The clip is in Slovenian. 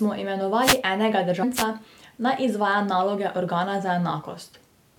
smo imenovali enega uslužbenca, naj izvaja naloge organa za enakost.